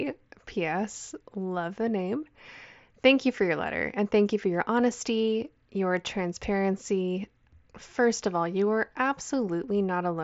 P.S. Love the name. Thank you for your letter and thank you for your honesty, your transparency, First of all, you are absolutely not alone